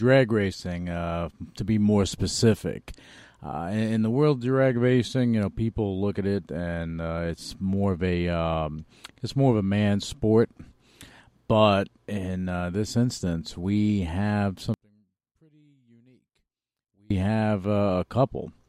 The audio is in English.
drag racing, uh, to be more specific. Uh, in the world of drag racing, you know, people look at it, and uh, it's more of a um, it's more of a man's sport. But in uh, this instance, we have something pretty unique. We have uh, a couple